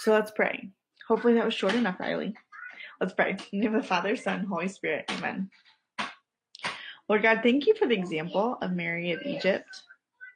so let's pray. Hopefully that was short enough, Riley. Let's pray. In the name of the Father, Son, Holy Spirit. Amen. Lord God, thank you for the example of Mary of Egypt.